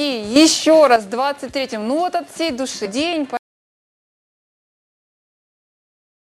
еще раз 23-м. Ну вот от всей души, день,